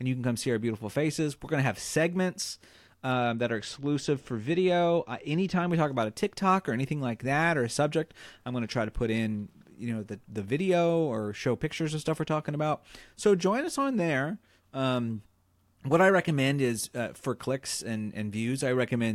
and you can come see our beautiful faces. We're gonna have segments um, that are exclusive for video. Uh, anytime we talk about a TikTok or anything like that or a subject, I'm going to try to put in you know the the video or show pictures of stuff we're talking about. So join us on there. Um, what I recommend is uh, for clicks and, and views, I recommend